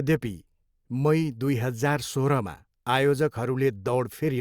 यद्यपि, मई, दुई हजार सोह्रमा आयोजकहरूले दौड फेरि